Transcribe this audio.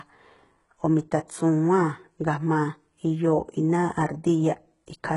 o̱ mi̱tha̱tsu̱wáa̱n ga̱jma̱a iyooꞌ iná a̱rdíyaꞌ. Ikhaa